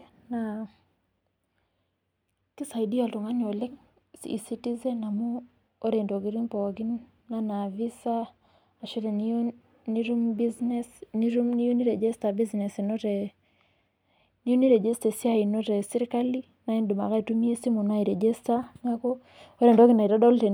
naa kisaidia oltung'ani oleng' eCitizen amu ore intokiting pookin enaa visa ashu teniyieu nitum business, nitum niyieu niregista business ino te, niyie niregista esiai ino tesirkali, naa indim ake aitumia esimu ino airegista neeku. ore entoki naitodolu tene